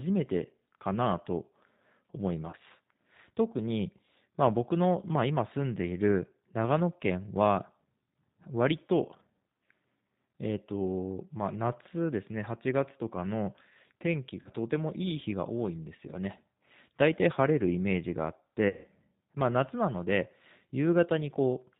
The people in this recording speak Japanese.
めてかなと思います。特に、まあ僕の、まあ、今住んでいる長野県は割と、えっ、ー、と、まあ夏ですね、8月とかの天気がとてもいい日が多いんですよね。大体晴れるイメージがあって、まあ夏なので夕方にこう